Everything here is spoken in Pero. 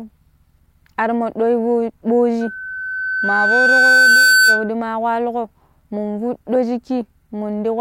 ar moɗɗoi ɓ0-ɓoji ma foruƙo ɗoji yapiɗi ma kpaluƙo mun fuɗɗo chikki mun ɗiƙo